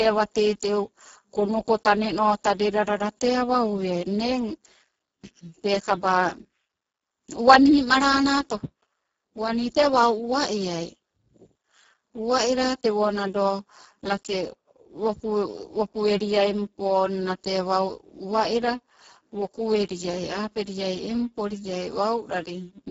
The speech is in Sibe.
watee teu konuko taneno tadelala la tee awa oweai nne eng pekaba uwani malanato, uwani tee wau uwa eai, uwa ela tewo nado lakee woku woku eliai. Apeliai eng poliai wau laliai